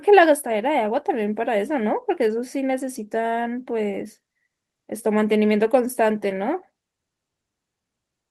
la gastadera de agua también para eso, ¿no? Porque eso sí necesitan, pues, esto, mantenimiento constante, ¿no?